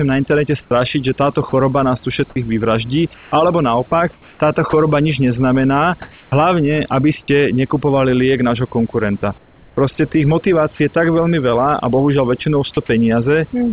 na internete strašiť, že táto choroba nás tu všetkých vyvraždí, alebo naopak, táto choroba nič neznamená, hlavne, aby ste nekupovali liek nášho konkurenta. Proste tých motivácií je tak veľmi veľa a bohužiaľ väčšinou sú to peniaze, mm-hmm.